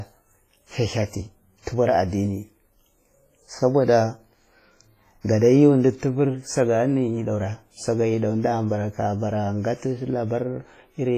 hyaliyati tubur addini saboda gay u nda tipir saka ani yidaurae saka yid au nda mbara ngati labar